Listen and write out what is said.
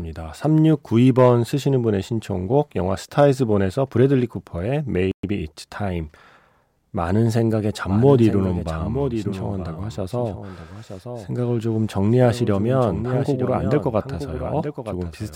왔습니다. 3692번 쓰시는 분의 신청곡 영화 스타이즈본에서 브래들리 쿠퍼의 Maybe It's Time 많은 생각에 잠 못 이루는 밤 신청한다고 하셔서 생각을 조금 정리하시려면 한 곡으로 안 될 것 같아서요. 조금 비슷한